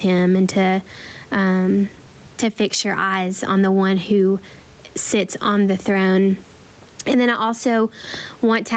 him and to um, to fix your eyes on the one who sits on the throne and then I also want to